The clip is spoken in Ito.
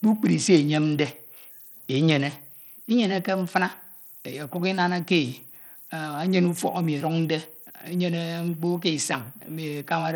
kpukpru se e enyemde, e enyene, Inyeneke mfina, enye okuk Inanake e, enh enyene ufọk emi eduñde, enyene mkpo uka Isañ ekamade,